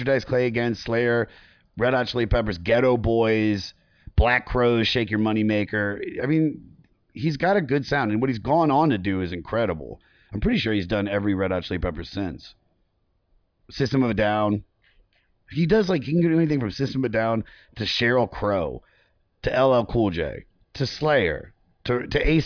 Dice Clay again, Slayer, Red Hot Chili Peppers, Geto Boys. Black Crowes, Shake Your Moneymaker. I mean, he's got a good sound, and what he's gone on to do is incredible. I'm pretty sure he's done every Red Hot Chili Peppers since. System of a Down. He does like he can do anything from System of a Down to Sheryl Crow to LL Cool J to Slayer to to